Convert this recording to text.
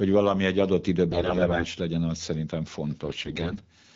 hogy valami egy adott időben releváns legyen, az szerintem fontos, igen.